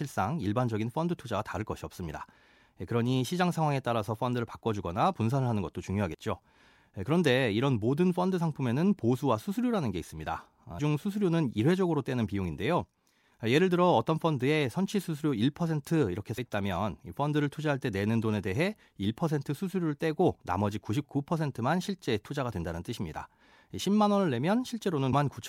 사실상 일반적인 펀드 투자와 다를 것이 없습니다. 그러니 시장 상황에 따라서 펀드를 바꿔주거나 분산을 하는 것도 중요하겠죠. 그런데 이런 모든 펀드 상품에는 보수와 수수료라는 게 있습니다. 아, 이중 수수료는 일회적으로 떼는 비용인데요. 아, 예를 들어 어떤 펀드에 선취 수수료 1% 이렇게 써 있다면 이 펀드를 투자할 때 내는 돈에 대해 1% 수수료를 떼고 나머지 99%만 실제 투자가 된다는 뜻입니다. 10만 원을 내면 실제로는 9만 9천